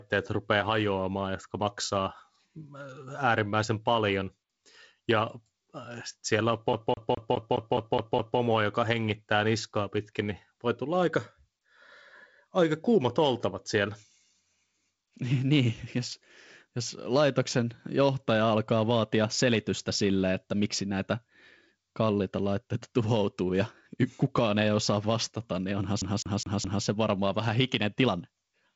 laitteet rupeaa hajoamaan, jotka maksaa äärimmäisen paljon. Ja siellä on pomo, joka hengittää niskaa pitkin, niin voi tulla aika, aika kuumat oltavat siellä. niin, jos, jos laitoksen johtaja alkaa vaatia selitystä sille, että miksi näitä kalliita laitteita tuhoutuu ja kukaan ei osaa vastata, niin onhan se varmaan vähän hikinen tilanne.